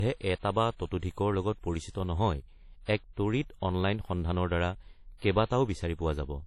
এটা বা তাতোধিকৰ লগত পৰিচিত নহয়, এক ত্বৰিত অনলাইন সন্ধানৰ দ্বাৰা কেবাটাও বিচাৰি পোৱা যাব।